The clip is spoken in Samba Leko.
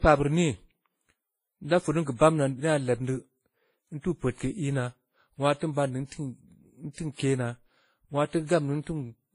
pah beh nii, nda fudin keu bahm da, neyha lebn dii, nteuw peudke inaa. wong aah teun baan dii nteun kenaa, wongha teun gam dii nteun